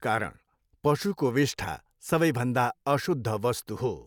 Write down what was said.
त्यसकारण पशुको विष्ठा सबैभन्दा अशुद्ध वस्तु हुो।